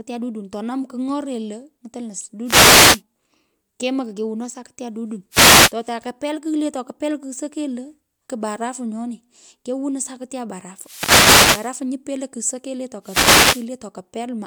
dudon. Tonam kigh nyo rel lo nyitonyi lo dudon choni kemokai kewuneo sakitya dudon. Totakepel kigh la takapel kigh sekee lo, ku barafu nyoni. Kewuno sakitya barafu. Barafu nyo, pele kigh sekee lee tokapel kigh le tokapel maa,